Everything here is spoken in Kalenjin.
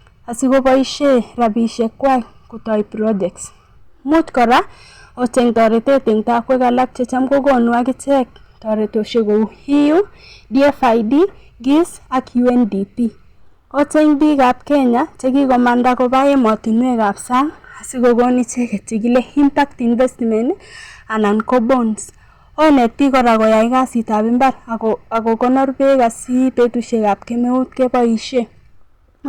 asikoboishe rapishek kwach kotoi projects much kora ocheny toretet eng' tokwek alak checham kokonu akichek toretoshek kou EU, DFID GIS ak UNDP ocheny biikab kenya chekikomanda koba emotinwek ab sang' sikokon icheget chekile impact investment anan bonds onet biik kora koyait kasit ab imbar akokonor beek asi eng' betushekab kemeut keboishe